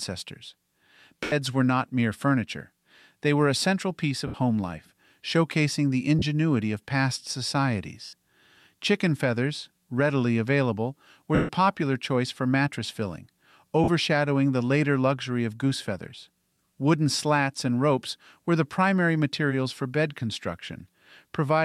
ancestors. Beds were not mere furniture, they were a central piece of home life, showcasing the ingenuity of past societies. Chicken feathers, readily available, were popular choice for mattress filling, overshadowing the later luxury of goose feathers. Wooden slats and ropes were the primary materials for bed construction, providing